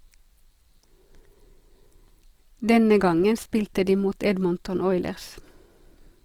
Denne gangen spilte de mot Edmonton Oilers.